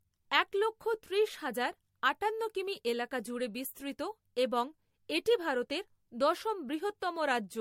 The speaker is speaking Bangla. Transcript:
এক লক্ষ ত্রিশ হাজার আটান্ন কিমি এলাকা জুড়ে বিস্তৃত এবং এটি ভারতের দশম বৃহত্তম রাজ্য।